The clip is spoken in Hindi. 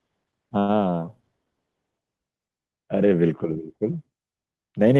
हाँ अरे बिल्कुल बिल्कुल नहीं नहीं